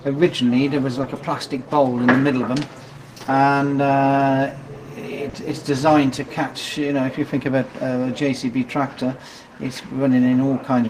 Originally, there was like a plastic bowl in the middle of them, and uh, it, it's designed to catch, you know, if you think of a, a, JCB tractor, it's running in all kinds of